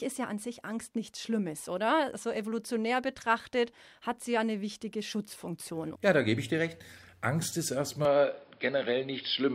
ist ja an sich Angst nichts Schlimmes, oder? So evolutionär betrachtet hat sie ja eine wichtige Schutzfunktion. Ja, da gebe ich dir recht. Angst ist erstmal generell nichts